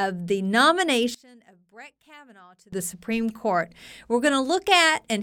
of the nomination of Brett Kavanaugh to the Supreme Court. We're going to look at and